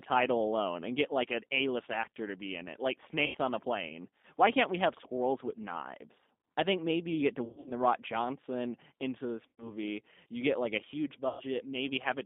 title alone and get like an A list actor to be in it, like Snakes on a Plane. Why can't we have squirrels with knives? I think maybe you get Dwayne the Rock Johnson into this movie. You get like a huge budget, maybe have it